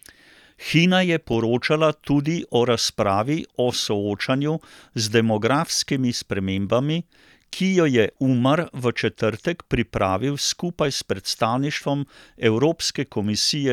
Hina je poročala tudi o razpravi o soočanju z demografskimi spremembami, ki jo je Umar v četrtek pripravil skupaj s predstavništvom Evropske komisije